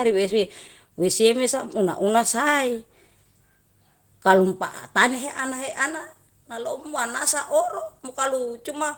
wehsie. Wesie mesa umna una-una sae, kalu paktani hea ana he ana nalom muanasa oro muka kalu cuma